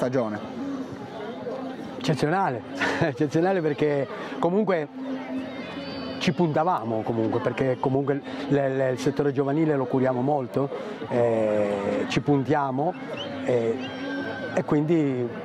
stagione. Eccezionale, eccezionale perché comunque ci puntavamo comunque, perché comunque il, il settore giovanile lo curiamo molto, eh, ci puntiamo eh, e quindi